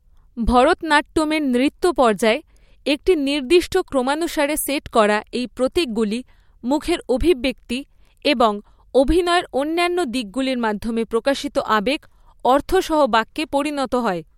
ভরতনাট্যমের নৃত্য পর্যায়ে, একটি নির্দিষ্ট ক্রমানুসারে সেট করা এই প্রতীকগুলি মুখের অভিব্যক্তি এবং অভিনয়ের অন্যান্য দিকগুলির মাধ্যমে প্রকাশিত আবেগ অর্থ সহ বাক্যে পরিণত হয়।